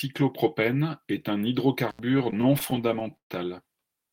méthylènecyclopropène est un hydrocarbure non fondamental.